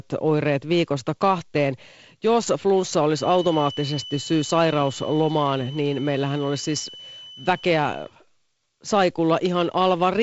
oireet viikosta kahteen. Jos flunssa olisi automaattisesti syy sairauslomaan, niin meillähän olisi siis väkeä saikulla ihan alvariinsa